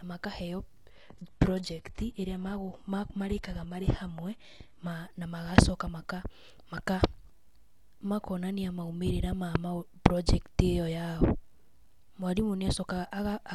makahe project ĩrĩa marĩkaga marĩ hamwe na magacoka makonania maumĩrĩra ma project ĩyo yao. Mwarimũ nĩacokaga